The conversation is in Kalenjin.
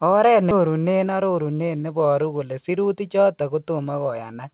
Oreet nekinyorunen arorunet neboruu kole sirutiik choton kotomo koyanaak